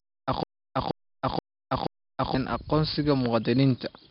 aqoonsiga muwaadiniinta.